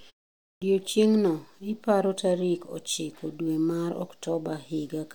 Odiechieng'no iparo tarik ochiko dwe mar Oktoba higa